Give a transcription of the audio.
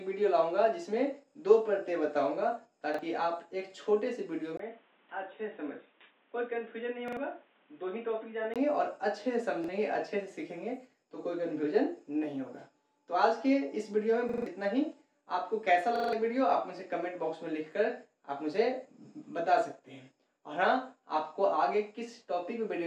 video लाऊंगा जिसमें दो परतें बताऊंगा ताकि आप एक छोटे से वीडियो में अच्छे से समझें कोई कन्फ्यूजन नहीं होगा दो ही टॉपिक जानेंगे और अच्छे से समझेंगे अच्छे से सीखेंगे तो कोई कन्फ्यूजन नहीं होगा तो आज के इस वीडियो में बस इतना ही आपको कैसा लगा वीडियो आप मुझे कमेंट बॉक्स में कर आप मुझे बता सकते हैं और हाँ आपको आगे किस टॉपिक में वीडियो